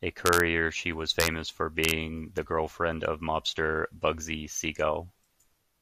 A courier, she was famous for being the girlfriend of mobster Bugsy Siegel.